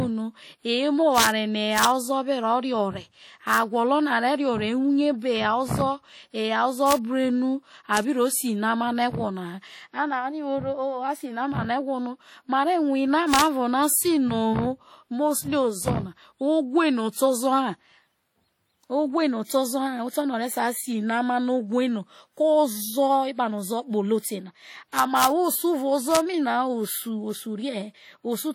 ha owhe no oti ozoro ha otierono a sai si iname no no fio ozoro eya